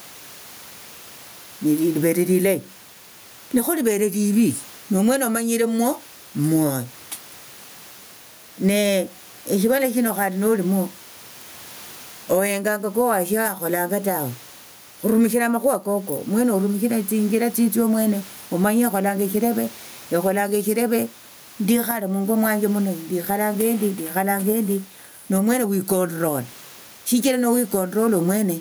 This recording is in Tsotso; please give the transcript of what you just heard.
livere lilayi nekholivere livi nomwene omanyiretsa mwoyo ne eshivala khandi nolimwo ohenganga kowasho akholanga tawe rumishira amakhuwa koko omwene orumishire tsinjira tsitsio omwene omanye ekholanga eshileve ekholanga eshileve ndikhale mungo mwanje muno ndikhalanga endi ndikhalanga endi nomwene wikondrola shichira wikondrola omwene.